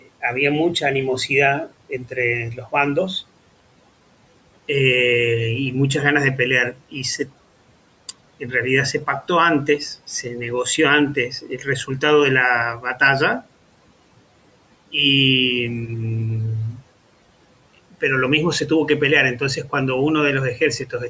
había mucha animosidad entre los bandos eh, y muchas ganas de pelear. Y se, en realidad se pactó antes, se negoció antes el resultado de la batalla, y, mm, pero lo mismo se tuvo que pelear. Entonces, cuando uno de los ejércitos